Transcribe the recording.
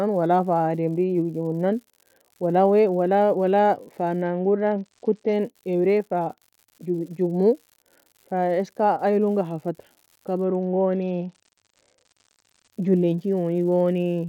wala fa ademri joughjimonnnan, wala weawala wala fananguora kottaen aweray fa joug jougmo, fa eska ayilonga hafadr, kabarrun goni, jullenchi uni goni,